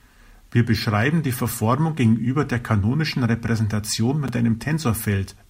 Wir beschreiben die Verformung gegenüber der kanonischen Repräsentation mit einem Tensorfeld,